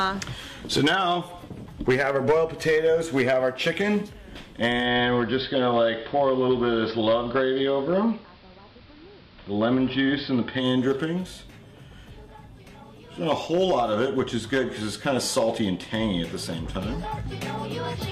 So now we have our boiled potatoes, we have our chicken, and we're just gonna like pour a little bit of this love gravy over them. The lemon juice and the pan drippings. There's not a whole lot of it, which is good because it's kind of salty and tangy at the same time.